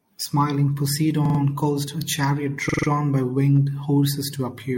Smiling, Poseidon caused a chariot drawn by winged horses to appear.